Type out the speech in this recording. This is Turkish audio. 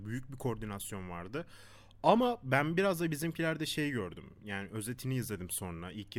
Büyük bir koordinasyon vardı. Ama ben biraz da bizimkilerde şey gördüm. Yani özetini izledim sonra. ilk